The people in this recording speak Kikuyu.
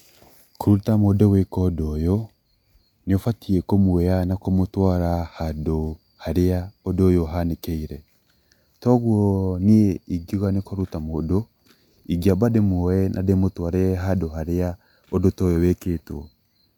Kũruta mũndũ gũĩka ũndũ ũyũ, nĩ ũbatiĩ kũmuoya na kũmũtwara handũ harĩa ũndũ ũyũ ũhanĩkĩire. Toguo niĩ ingiuga nĩ kũruta mũndũ, ingĩamba ndĩmuoye na ndĩmũtware handũ harĩa ũndũ toyũ wĩkĩtwo.